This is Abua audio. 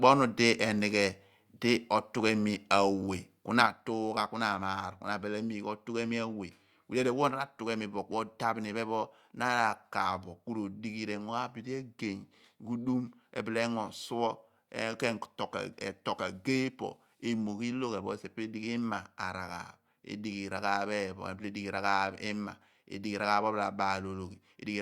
enighe ku na atuugha aamaar, ku na tu abile amigh otughemi aani aweye. loor esi di ipe pho ku abidi otuugha k'engo ni bidi obaalologhi ku ipe pho ku ikpo ohnu di k'etol k'agee po. edighi ikpo ohnu eepho, oghiansigh, ophalabaal ologhi,